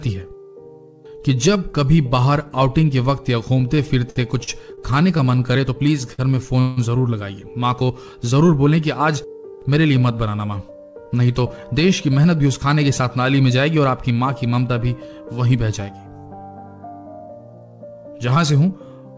है कि जब कभी बाहर आउटिंग के वक्त या घूमते फिरते कुछ खाने का मन करे तो प्लीज घर में फोन जरूर लगाइए माँ को जरूर बोलें कि आज मेरे लिए मत बनाना माँ नहीं तो देश की मेहनत भी उस खाने के साथ नाली में जाएगी और आपकी माँ की ममता भी वहीं बह जाएगी जहां से हूं